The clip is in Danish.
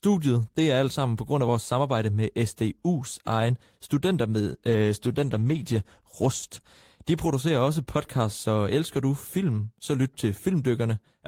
Studiet, det er alt sammen på grund af vores samarbejde med SDU's egen studentermed, øh, studentermedie Rust. De producerer også podcasts, så elsker du film, så lyt til Filmdykkerne. Er